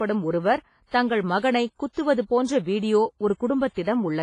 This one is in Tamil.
ஒருவர் தங்கள் மகனைக் குத்துவது போன்ற வீடியோ ஒரு குடும்பத்திடம்